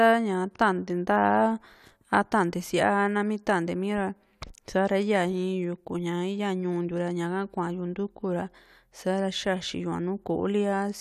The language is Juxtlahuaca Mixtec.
ta tante nta´a atante síaa a nami tantemi ra sa´ra íyaa in yuku ña íya ñuu ntiu ra ña´ha kua´nyu ntuku ra sa´ra xaxi yuu a nùù ko´o li a